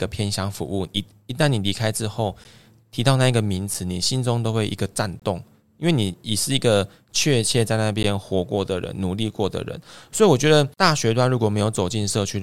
个偏乡服务，一一旦你离开之后，提到那一个名词，你心中都会一个颤动。因为你已是一个确切在那边活过的人、努力过的人，所以我觉得大学端如果没有走进社区